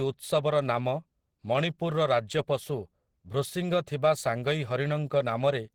ଉତ୍ସବର ନାମ ମଣିପୁରର ରାଜ୍ୟ ପଶୁ ଭ୍ରୂଶିଙ୍ଗ ଥିବା ସାଙ୍ଗଇ ହରିଣଙ୍କ ନାମରେ